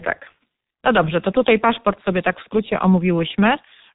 tak. No dobrze, to tutaj paszport sobie tak w skrócie omówiłyśmy.